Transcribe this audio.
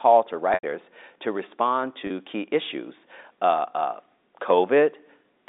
call to writers to respond to key issues uh, uh, COVID,